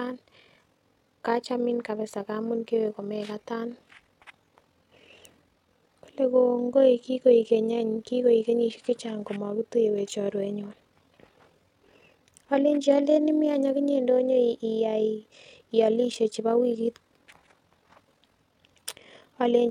kachamin kabisa ngamun mewee komekatan Kole kongoi kikoik geny ak kenyishek chechang komakituiye chorweyun alenji imiten akinyee indonyo iyai iyalishe chebo wikit alenchi